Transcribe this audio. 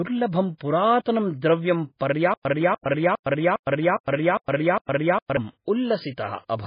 दुर्लभं पुरातनं द्रव्यं पर्याप्तमूल्येन अहम् उल्लसितः